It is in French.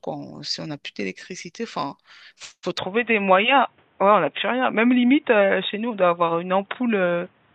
quoi. On- si on n'a plus d'électricité, enfin, faut trouver des moyens. Ouais, on n'a plus rien. Même limite, euh, chez nous, on doit avoir une ampoule, euh,